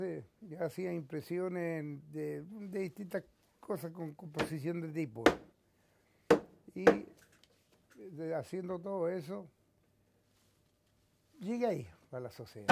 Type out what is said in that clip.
entonces, yo hacía impresiones de, distintas cosas con composición de tipo. Y haciendo todo eso, llegué ahí, a la sociedad.